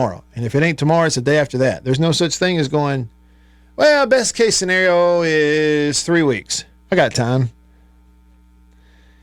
And if it ain't tomorrow, it's the day after that. There's no such thing as going, well, best case scenario is three weeks. I got time.